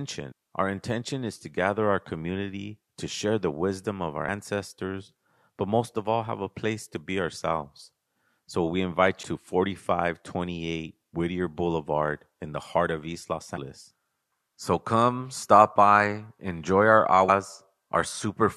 intention. Our intention is to gather our community to share the wisdom of our ancestors, but most of all, have a place to be ourselves. So we invite to 4528 Whittier Boulevard in the heart of East Los Angeles. So come, stop by, enjoy our awas, our superfood